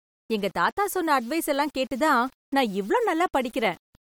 எங்க தாத்தா சொன்ன அட்வைஸ் எல்லாம் கேட்டதா நான் இவ்வளவு நல்லா படிக்கிறேன்.